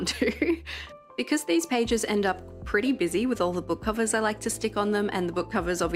to. because these pages end up pretty busy with all the book covers I like to stick on them, and the book covers